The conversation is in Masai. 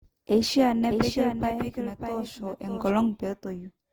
eishiaa nepiki irrpaek metoosho enkolong peetoyu